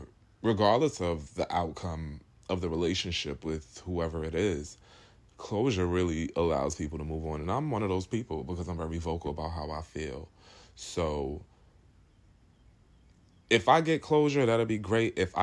regardless of the outcome of the relationship with whoever it is, closure really allows people to move on. And I'm one of those people because I'm very vocal about how I feel. So if I get closure, that'll be great. If